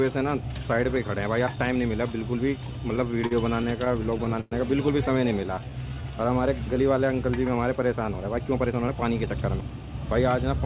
से ना साइड पे खड़े हैं भाई आज टाइम नहीं मिला बिल्कुल भी मतलब वीडियो बनाने का ब्लॉग बनाने का बिल्कुल भी समय नहीं मिला और हमारे गली वाले अंकल जी भी हमारे परेशान हो रहे हैं भाई क्यों परेशान हो रहे हैं पानी के चक्कर में भाई आज ना